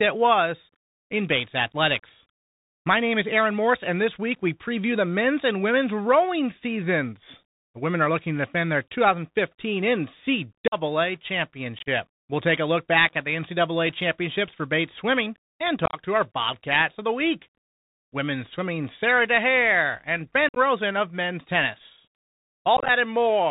that was in Bates athletics. My name is Aaron Morse, and this week we preview the men's and women's rowing seasons. The women are looking to defend their 2015 NCAA championship. We'll take a look back at the NCAA championships for Bates swimming and talk to our Bobcats of the week women's swimming Sara Daher and Ben Rosen of men's tennis. All that and more